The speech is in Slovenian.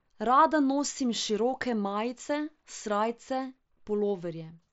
Rada nosim široke majice, srajce, puloverje.